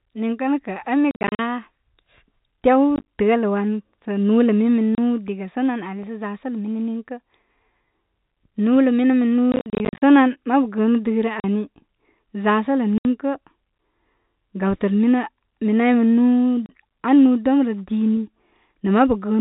Niŋkə kə' ən mi gaa tew tə'ə' lə wan sə nuu lə min mi nuu diga sənan ani sə zasələ niŋkə'. Nuulə minə mi nuu diga sənan mabu gəənu dɨrə ani za sə lə niŋkə. Gawtəl minə, mi nay mi nuu aa nuu domrə dini, nə mabu gəənuu